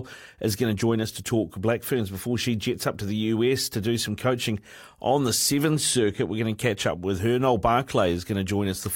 is going to join us to talk Black Ferns before she jets up to the US to do some coaching on the Seven circuit. We're going to catch up with her. Noel Barclay is going to join us, the